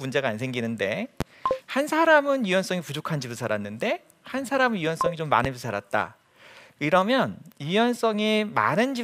문제가 안 생기는데 한 사람은 유연성이 부족한 집을 살았는데 한 사람은 유연성이 좀 많은 집을 살았다. 이러면 유연성이 많은 집을